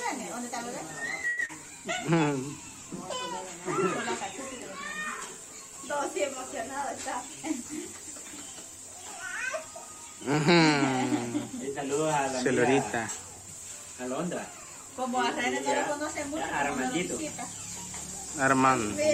emocionado está. saludos a la Alondra. Como a René no lo conoce mucho. Armandito. Armando.